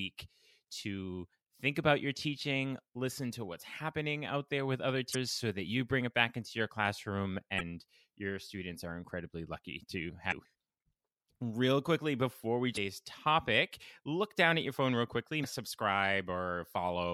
week to think about your teaching, listen to what's happening out there with other teachers so that you bring it back into your classroom and your students are incredibly lucky to have you. Real quickly, before we today's topic, look down at your phone real quickly. press subscribe or follow.